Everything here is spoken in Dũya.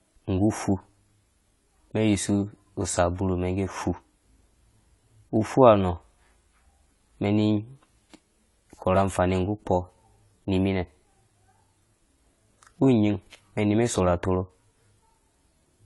nggufumɛn yisu usasurha ngge ufu ufuha nɔ me ni korha amfeni nggu atoro